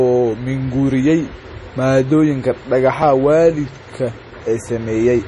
minguuriyay maaddooyinka dhagaxa waalidka ee sameeyay.